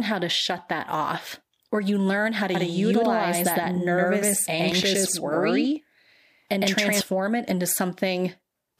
how to shut that off, or you learn how to utilize that nervous, anxious worry and transform it into something